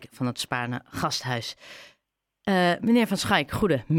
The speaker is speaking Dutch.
van het Spaarne Gasthuis. Eh, meneer Van Schaik, goedemiddag.